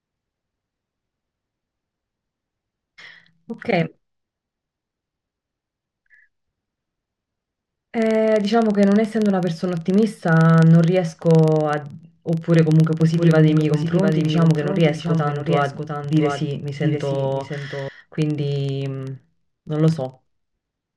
Ok, Eh, diciamo che non essendo una persona ottimista, non riesco a... oppure comunque positiva nei miei confronti, diciamo che non riesco tanto a dire sì, mi sento... quindi mm, non lo so.